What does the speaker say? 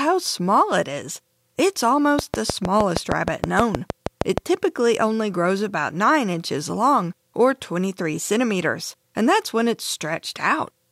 how small it is. It's almost the smallest rabbit known. It typically only grows about 9 inches long, or 23 centimeters, and that's when it's stretched out.